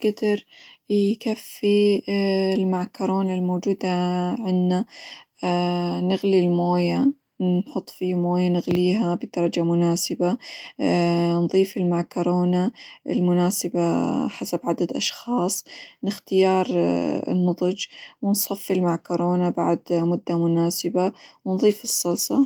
قدر يكفي المعكرونة الموجودة عنا، نغلي الموية، نحط فيه موية نغليها بدرجة مناسبة، نظيف المعكرونة المناسبة حسب عدد أشخاص، لإختبار النضج، ونصفي المعكرونة بعد مدة مناسبة، ونظيف الصلصة.